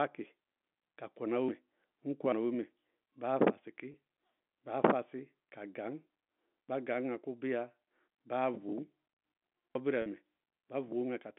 bá kɩ, ka kɔná bómɛ ñ kɔwana wómɛ, báá fasɩkɩ baá fasɩ ka gañ, bá gañŋa kʋbɩyá báá voñ sɔbɩrɛmɛ, bá voñŋá ka